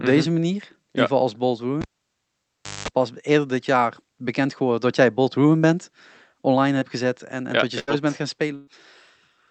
mhm. deze manier. In ieder geval als Bold Ruin. pas eerder dit jaar bekend geworden dat jij Bold bent. Online hebt gezet en, en tot je shows bent gaan spelen.